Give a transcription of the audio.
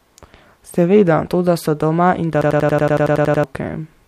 Seveda, to da so doma in da otroke.